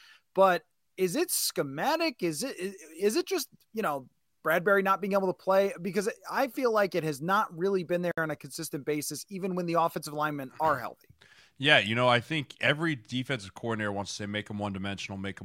but is it schematic? Is it is, it just you know Bradbury not being able to play because I feel like it has not really been there on a consistent basis, even when the offensive linemen are healthy. Yeah, you know, I think every defensive coordinator wants to say make them one dimensional, make them